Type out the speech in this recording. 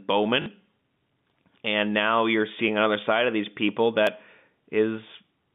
Bowman, and now you're seeing another side of these people that is